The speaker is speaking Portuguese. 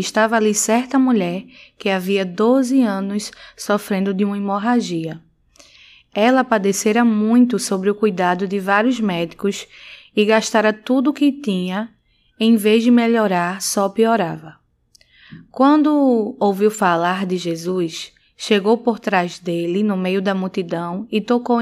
estava ali certa mulher que havia 12 anos sofrendo de uma hemorragia. Ela padecera muito sobre o cuidado de vários médicos e gastara tudo o que tinha em vez de melhorar, só piorava. Quando ouviu falar de Jesus, chegou por trás dele, no meio da multidão, e tocou